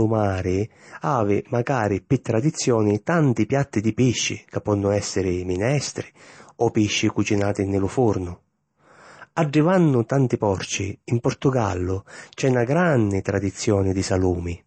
mari, havi macari pi tradizioni tanti piatti di pisci ca ponnu èssiri minestri o pisci cucinati nni lu furnu. Addivannu tanti porci, in Portugallu c’è na granni tradizioni di salumi.